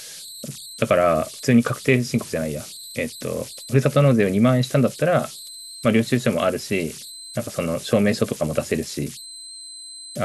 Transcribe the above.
だから、普通に確定申告じゃないや。えっと、ふるさと納税を2万円したんだったら、まあ、領収書もあるし、なんかその証明書とかも出せるし、あ